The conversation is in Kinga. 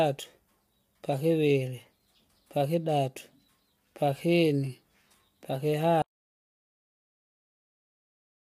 pakivili, pakidatu, pakine, pakihano,